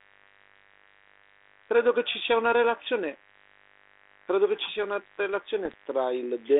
Credo che ci sia una relazione. Credo che ci sia una relazione tra il